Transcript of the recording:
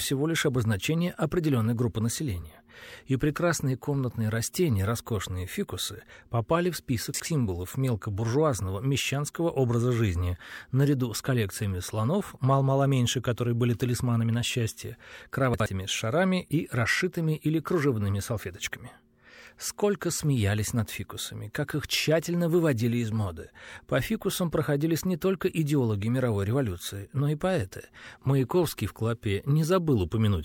всего лишь обозначение определенной группы населения. И прекрасные комнатные растения, роскошные фикусы, попали в список символов мелкобуржуазного мещанского образа жизни, наряду с коллекциями слонов, мал-мало меньше, которые были талисманами на счастье, кроватями с шарами и расшитыми или кружевными салфеточками. Сколько смеялись над фикусами, как их тщательно выводили из моды. По фикусам проходились не только идеологи мировой революции, но и поэты. Маяковский в клапе не забыл упомянуть